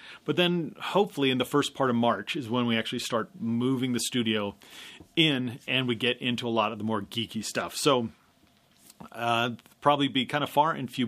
But then hopefully in the first part of March is when we actually start moving the studio in and we get into a lot of the more geeky stuff. So uh, probably be kind of far and few